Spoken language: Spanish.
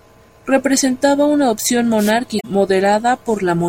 Representaba una opción monárquica moderada por la